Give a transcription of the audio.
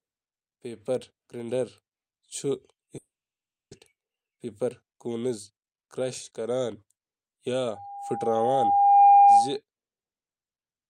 کرٛہِنۍ مرٕژ کٔرِتھ کٔرِو ساروِی طٔریٖقہٕ مَرٕژ گِراینڈرُک اِستعمال، ییٚتہِ تُہۍ صِرِف مَرٕچ کارن شٲمِل کٔرِو تہٕ تِم پنٛنِس مطلوبہٕ مستقل مزاجی سۭتۍ رٔسِو۔ اگر نہٕ